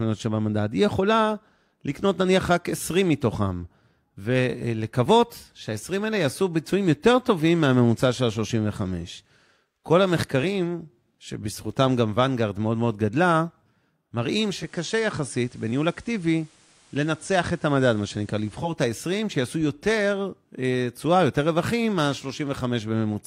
מניות שבמדד, היא יכולה לקנות נניח רק 20 מתוכם, ולקוות שה-20 האלה יעשו ביצועים יותר טובים מהממוצע של ה-35. כל המחקרים שבזכותם גם ונגרד מאוד מאוד גדלה, מראים שקשה יחסית, בניהול אקטיבי, לנצח את המדד, מה שנקרא, לבחור את ה-20 שיעשו יותר אה, תשואה, יותר רווחים מה-35 בממוצע.